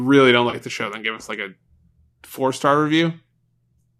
really don't like the show, then give us like a four star review.